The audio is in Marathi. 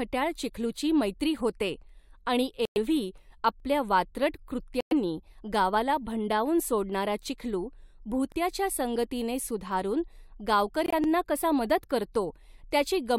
खट्याळ चिखलू ची मैत्री होते आणि एरव्ही आपल्या वात्रट कृत्यांनी गावाला भंडावून सोडणारा चिखलू, भूत्याच्या संगतीने सुधारून गावकऱ्यांना कसा मदत करतो, त्याची